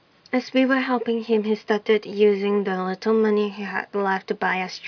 as we were helping him he started using the little money he had left to buy us